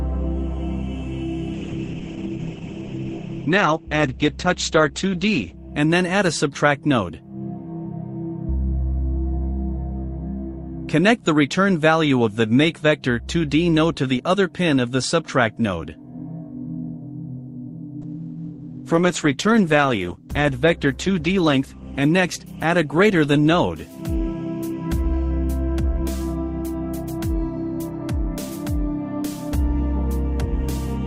Now, add get touch start 2D, and then add a subtract node. Connect the return value of the make vector 2D node to the other pin of the subtract node. From its return value, add vector 2d length, and next, add a greater than node.